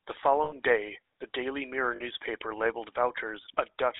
The following day, the "Daily Mirror" newspaper labelled Wouters a "Dutch